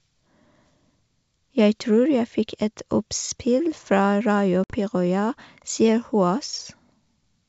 - Jeg tror jeg fikk et oppspill fra Raio Piiroja, sier Hoås.